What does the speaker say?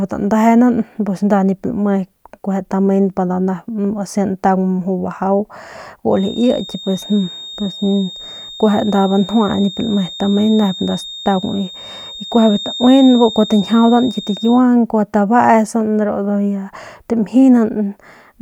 tantejen pus nda nip lame kueje tamen pa ntaung asi nep ntaung jut bajau bu laiki pus pus kueje nda banjue npi lame tamen nep nda stataung y kueje bijiy taun bu kuajau tañjiaudan kit akiuang kuajau tabesan ru tamjinan